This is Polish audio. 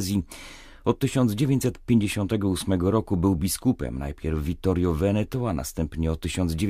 Od 1958 roku był biskupem najpierw Vittorio Veneto, a następnie od